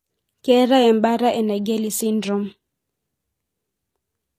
Ketae embata e Naegeli syndrome?